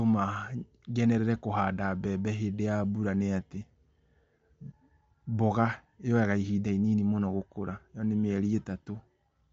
ngenerere kũhanda mbembe hĩndĩ ya mbura nĩ atĩ mboga yoyaga ihinda inini mũno gũkũra na nĩ mĩeri ĩtatũ,